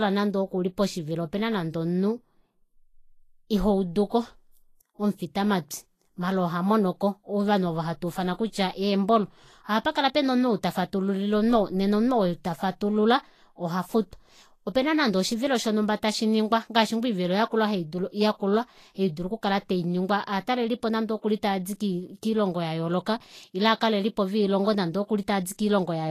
nande okuli poshivilo opena nande omunhu ihauduko omufita matwi maala ohamonoko ovanhu ovanhu ovo hatuufana kutya eembolo ohapakala pena omunhu oo tafatululile omunhu oo nena omunhu oo tafatulula ohafutwa opena nande oshivilo shonumba tashiningwa ngaashi ngoo oivilo yakula haidulu okukala tainingwa ovatalelipo nande okuli taadi kiilongo yayooloka ile ovakalelipo voilongo nande okuli taadi kiilongo